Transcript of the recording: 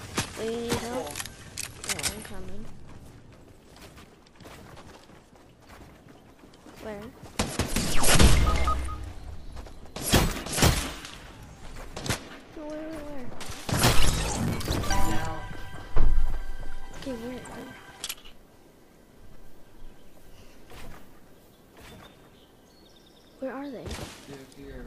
Need help? Oh, I'm coming. are they? They're